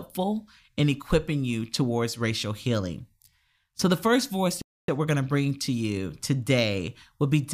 helpful in equipping you towards racial healing. So, the first voice that we're going to bring to you today will be